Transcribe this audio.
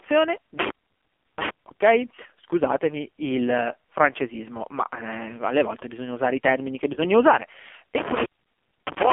situazione di ok? Scusatemi il francesismo, ma eh, alle volte bisogna usare i termini che bisogna usare e puoi